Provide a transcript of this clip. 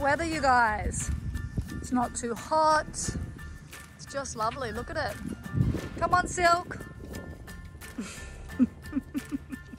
weather, you guys? It's not too hot. It's just lovely. Look at it. Come on, Silk. it's